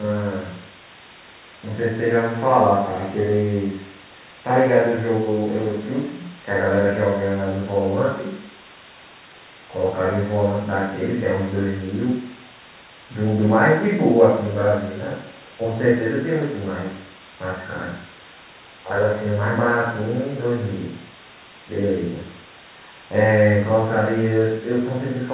Não sei se você já ouviu falar, cara, aqueles. Tá ligado o jogo Euro Truck, que a galera joga no volante? Colocaram um volante daquele, que é uns 2 mil, do, do mais de boa aqui no Brasil, né? Com certeza tem muito mais, mais caro. Mas assim, o mais baratinho, 2 mil. Beleza. É, colocaria, eu com certeza